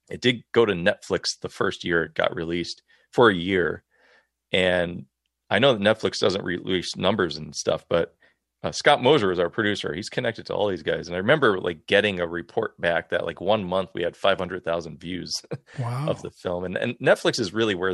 it did go to Netflix the first year it got released for a year, and I know that Netflix doesn't release numbers and stuff, but uh, Scott Moser is our producer. He's connected to all these guys, and I remember like getting a report back that like one month we had five hundred thousand views wow. of the film, and and Netflix is really where